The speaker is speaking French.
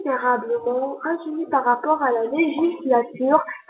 considérablement rajeunie par rapport à la législature